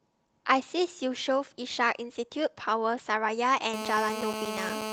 I Seas Yusof Ishak Institute Power Seraya and Jalan Novena